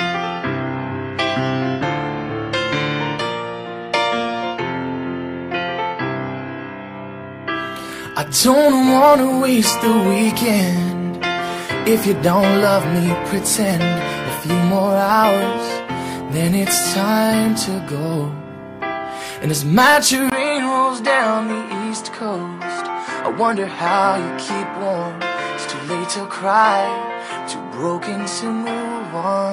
Don't wanna waste the weekend If you don't love me, pretend A few more hours Then it's time to go And as my train rolls down the east coast I wonder how you keep warm It's too late to cry Too broken to move on